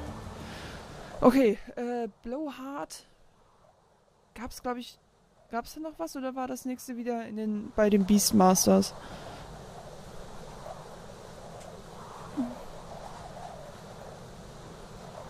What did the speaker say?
Okay, äh, Blowhard. Gab's, glaube ich... Gab's da noch was oder war das nächste wieder in den, bei den Beastmasters?